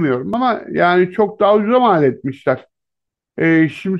bilemiyorum ama yani çok daha ucuza mal etmişler. Ee, şimdi